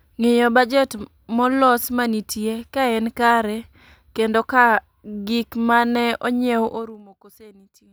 Ng'iyo bajet molos manitie, ka en kare, kendo ka gik ma ne onyiew orumo kose nitie